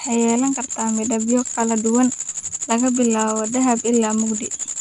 waxay yeelan kartaa midabyo kala duwan, laga bilaabo dahab ilaa mugdi.